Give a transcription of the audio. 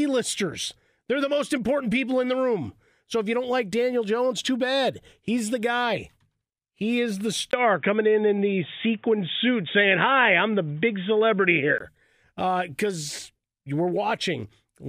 C-listers. They're the most important people in the room. So if you don't like Daniel Jones, too bad. He's the guy. He is the star coming in in the sequin suit saying, "Hi, I'm the big celebrity here." Uh, cuz you were watching